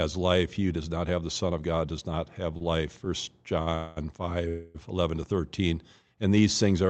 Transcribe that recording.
has life. He who does not have the Son of God does not have life. 1 John 5 11 to 13. And these things are